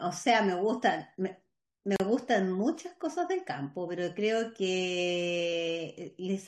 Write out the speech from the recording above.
O sea, me gustan, me, me gustan muchas cosas del campo, pero creo que eh, le